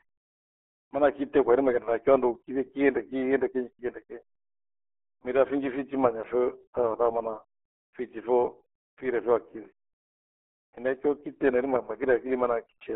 Maana kite kwairimia ghanda kyio andu kyu kiende, kighende kenyi, kiende kenyi. Mera fingi vichimanyasho aah phamana fichifo fikighire akili Enyieekyio kite nairimafa kighire akili kwa maana kicheelewa.